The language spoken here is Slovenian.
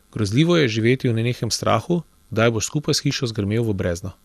Grozljivo je živeti v nenehnem strahu, kdaj boš skupaj s hišo zgrmel v brezno.